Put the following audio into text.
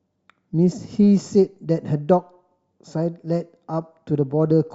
Miss He say that her dog sidled up to the border